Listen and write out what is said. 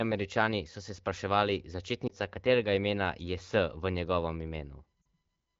Američani so se spraševali, začetnica katerega imena je S v njegovem imenu.